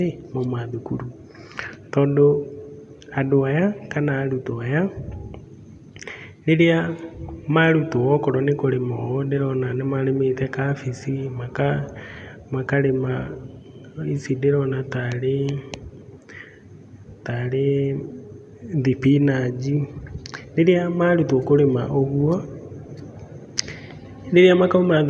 kĩĩ? Mauma thukuru. Tondũ andũ aya, kana arutwo aya, rĩrĩa marutwo okorwo nĩ kũrĩma ũyũ ndĩrona nĩ marĩmĩte kabici, makarĩma ici ndĩrona ta rĩ, ta rĩ thibinanji, rĩrĩa marutwo kũrĩma ũguo, rĩrĩa makauma